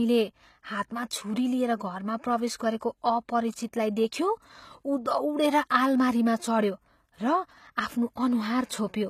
हातमा छुरी लिएर घरमा प्रवेश गरेको अपरिचितलाई देख्यो ऊ दौडिएर आलमारीमा चढ्यो र आफ्नो अनुहार छोप्यो।